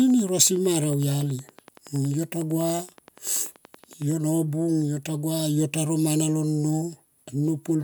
anini erosi mar taniali. Yo tagua yo no bung yo ta gua taro mana lo nou anou pul